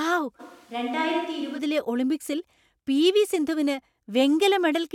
Wow , രണ്ടായിരത്തി ഇരുപതിലെ ഒളിമ്പിക്സിൽ പി.വി. സിന്ധുവിനു വെങ്കല മെഡൽ